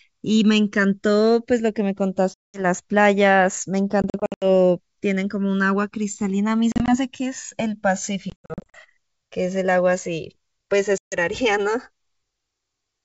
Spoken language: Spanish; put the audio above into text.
Y me encantó pues lo que me contaste las playas. Me encanta cuando tienen como un agua cristalina. A mí se me hace que es el Pacífico, que es el agua así, pues esperaría, ¿no?